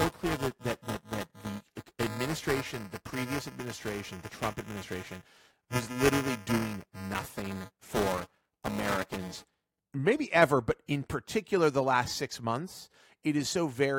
clear that that that that the administration, the previous administration, the Trump administration, was literally doing nothing for Americans, maybe ever, but in particular the last six months. It is so very